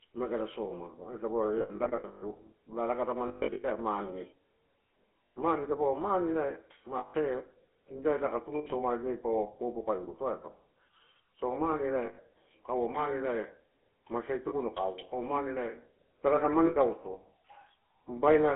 mageala soma dapau ela la lagata tadi lalagatani sadia mane dapaua mane ma se ida taka tunusio ma ine paua taga popokaeguto. So, mane ela kaua mane ela ma saikaini tukuna kai alo, tarada mane rausu, babaina tadi